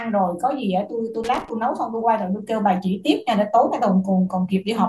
rồi, có gì á tôi tôi lát tôi nấu xong tôi quay rồi tôi kêu bà chỉ tiếp nha, để tối nay còn còn còn kịp đi họp